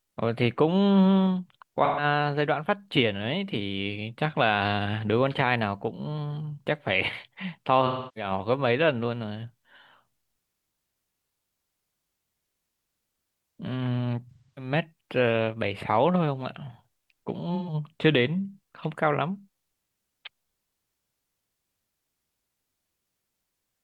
rồi thì cũng qua giai đoạn phát triển ấy thì chắc là đứa con trai nào cũng chắc phải to nhỏ có mấy lần luôn rồi Ừm, mét ờ, bảy sáu thôi không ạ cũng chưa đến không cao lắm